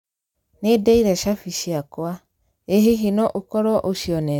Nĩ ndeire shabi ciakwa. Ĩ hihi no ũkorũo ũcioneete?